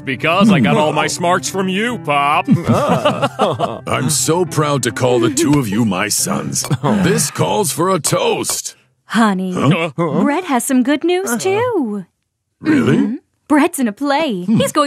because I got all my smarts from you, Pop. I'm so proud to call the two of you my sons. This calls for a toast. Honey, huh? Brett has some good news uh-huh. too. Really? Mm -hmm. Brett's in a play. Hmm. He's going